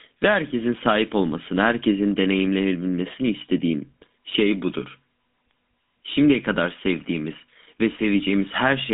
Ve herkesin sahip olmasını, herkesin deneyimleyebilmesini istediğim şey budur. Şimdiye kadar sevdiğimiz ve seveceğimiz her şey